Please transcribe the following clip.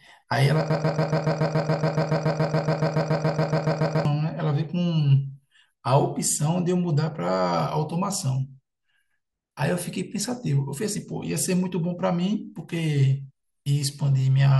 Aí ela, não, né? Ela veio com a opção de eu mudar para automação. Aí eu fiquei pensativo. Eu falei assim, pô, ia ser muito bom para mim, porque ia expandir